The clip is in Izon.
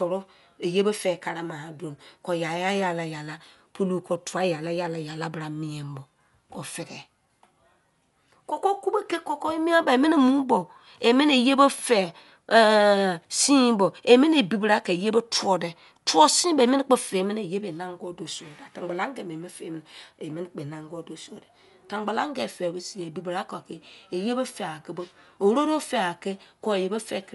toro iye bo fe kere mo an don bo yalayayala, pulu kpo tuwa yalayala bra mien bo ke fe de koko okubo koro emi ba emene iye bo fe ehn sin bo emene ebi bra ke iye bo tuwude, tuwu sin bo emene fe mene iye bo ena ongu do sode tangbala enge emu fe emene inongu do suwu de, tangbala enge fe bosin ebi bra ke iye fe ake bo, ororo fe ake co iye bo fe kere